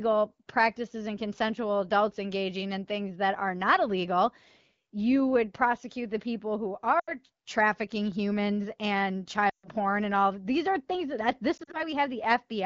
legal practices and consensual adults engaging in things that are not illegal, you would prosecute the people who are trafficking humans and child porn and all. These are things that, this is why we have the FBI.